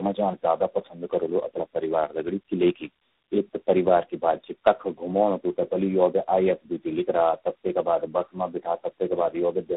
मां जाण ज्यादा पसंद करोलु। अपणा परिवार दगड़ि किलेकि एक त परिवार कि बात चि। कख घूमौण तूं ते पलि यो बे आईएसबीटी लिकरा, तब तेका बाद बस मां बिठा, तब तेका बाद यो बे